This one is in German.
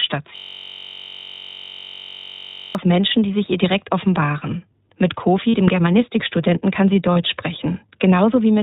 Funkstation. auf Menschen, die sich ihr direkt offenbaren. Mit Kofi, dem Germanistikstudenten, kann sie Deutsch sprechen, genauso wie